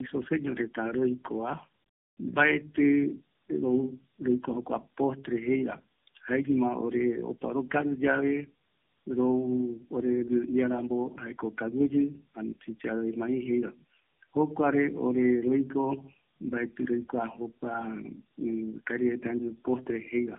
isoseño reta roikova, mbaetɨ roikua jokua postre jeiva, jaeñoma ore opa rokaru yave, rou orerembiu iarambo jaeko kaguiyɨ, chicha de miz jeiva, jokuare ore roiko, mbatɨ roikua jokua karaireta jembiu postre jeiva